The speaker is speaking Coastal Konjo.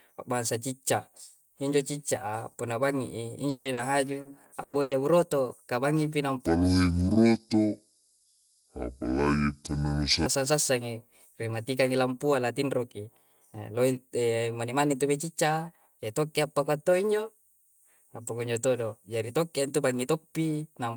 abbansa ciccak. Injo ciccak a punna bangngi i, injo ji na haju abboja buroto, ka bangngi pi nampa lohe buroto. Apalagi punna nusassang-sassang i, ri matikangi lampua, la tinroki. E lohe, e bani bani intu mau ciccak a. E tokke a pakua' to' injo. Appakunjo todo'. Jari tokke a ntu, bangngi toppi